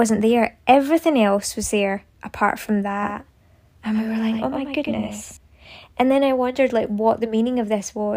wasn't there. Everything else was there apart from that. And we were like, oh my goodness. And then I wondered like what the meaning of this